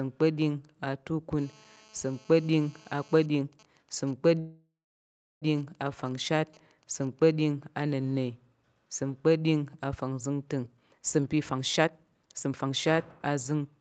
kpa̱ɗing atukun, ìsəm kpa̱ɗing akpa̱ɗing, sam kpa̱ɗing afangshat, ìsəm kpa̱ɗing anənen, ìsəm kpa̱ɗing afanzəngtəng, ìsəm pa̱ fangshat, ìsəm fangshat azəng,